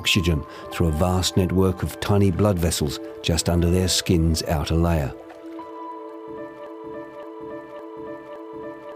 oxygen through a vast network of tiny blood vessels just under their skin's outer layer.